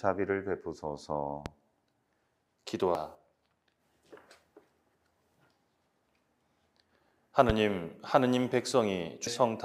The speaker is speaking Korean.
자비를 베푸소서. 기도합시다. 하느님, 하느님 백성이 성탄을